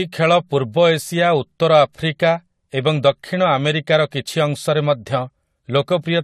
ଖେଳ ପୂର୍ବ ଏସିଆ, ଉତ୍ତର ଆଫ୍ରିକା ଏବଂ ଦକ୍ଷିଣ ଆମେରିକାର କିଛି ଅଂଶରେ ମଧ୍ୟ ଲୋକପ୍ରିୟତା